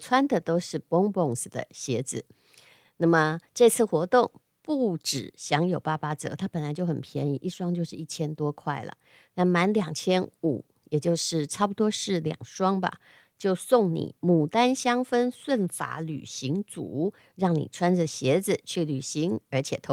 穿的都是 Bonbons 的鞋子。那么这次活动不止享有八八折，它本来就很便宜，一双就是一千多块了。那满两千五。也就是差不多是两双吧，就送你牡丹香氛顺发旅行组，让你穿着鞋子去旅行，而且头